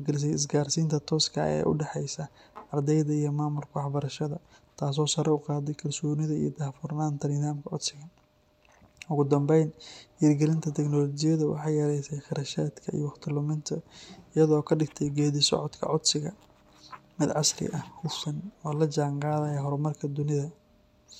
suurtagelisay isgaarsiinta tooska ah ee u dhexeysa ardayda iyo maamulka waxbarashada, taas oo sare u qaaday kalsoonida iyo daahfurnaanta nidaamka codsiga. Ugu dambayn, hirgelinta teknoolojiyadda waxay yareysay kharashaadka iyo waqti luminta, iyadoo ka dhigtay geeddi-socodka codsiga mid casri ah, hufan, oo la jaanqaadaya horumarka